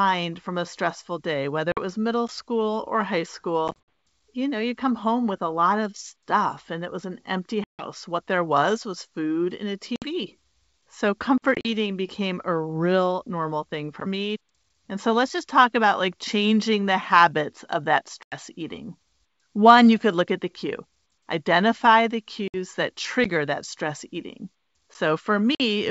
from a stressful day, whether was middle school or high school you know, you come home with a lot of stuff, and it was an empty house. What there was was food and a TV. So comfort eating became a real normal thing for me. And so let's just talk about like changing the habits of that stress eating. One, you could look at the cue, identify the cues that trigger that stress eating. So for me,